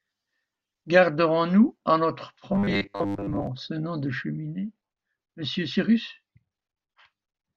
Garderons-nous à notre premier campement ce nom de Cheminées, monsieur Cyrus?